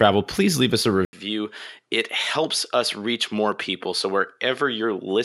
Travel. Please leave us a review. It helps us reach more people. So, wherever you're listening